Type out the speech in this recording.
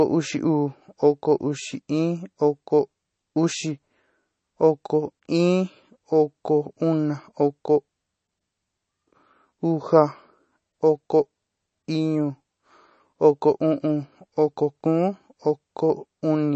uxi uu, oko uxi iin, oko uxi, oko iin, oko ona oko uxa, oko iño, oko o'on, oko kóo, oko oni,